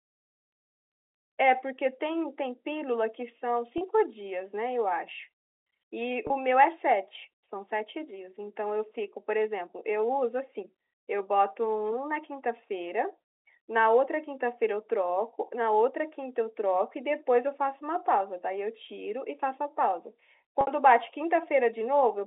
É, porque tem, tem pílula que são cinco dias, né? Eu acho. E o meu é sete, são sete dias. Então eu fico, por exemplo, eu uso assim, eu boto um na quinta-feira, na outra quinta-feira eu troco, na outra quinta eu troco e depois eu faço uma pausa. Daí eu tiro e faço a pausa. Quando bate quinta-feira de novo, eu